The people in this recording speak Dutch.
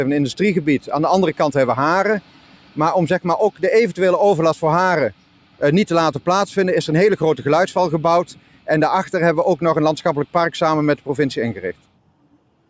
een industriegebied, aan de andere kant hebben we haren. Maar om zeg maar, ook de eventuele overlast voor haren eh, niet te laten plaatsvinden, is er een hele grote geluidsval gebouwd. En daarachter hebben we ook nog een landschappelijk park samen met de provincie ingericht.